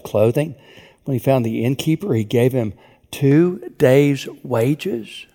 clothing. When he found the innkeeper, he gave him two days' wages,